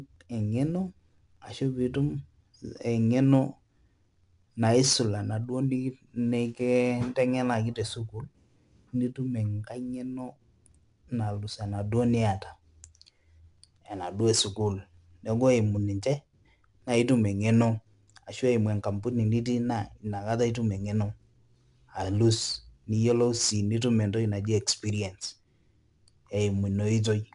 eng'eno, ashu pooki toki, eng'eno naisul, aashu te sukuul, nitum eng'eno eimu ninche ashu eimu enkampuni, nitii naa inakata itum engeno alus, nitum entoki naji experience eimu Ina oitoi